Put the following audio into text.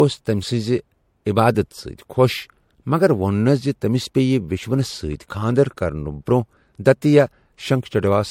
اوس تٔمۍ سٕنٛزِ عبادت سٕتۍ خۄش مگر ووٚننس زِ تٔمِس پیٚیہِ وشنوس سۭتۍ کھاندر کرنہٕ برۄنٛہہ دیتیہ شنکھچوڈاہس